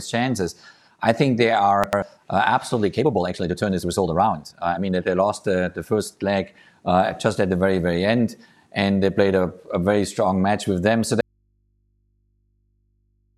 his chances. I think they are uh, absolutely capable actually to turn this result around. Uh, I mean, they, they lost the, the first leg uh, just at the very, very end, and they played a, a, very strong match with them. So there's